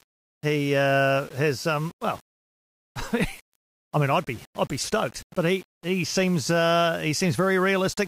He uh, has, um, well, I mean, I'd be, I'd be stoked, but he, he seems, uh, he seems very realistic,